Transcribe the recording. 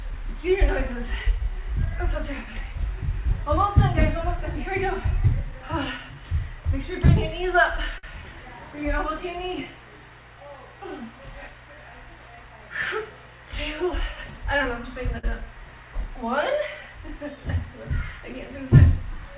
Studio noises. That's what's happening. Almost done, guys. Almost done. Here we go. Make sure you bring your knees up. Bring your elbow to your knee. Two. I don't know. I'm just making that up. One. I can't see the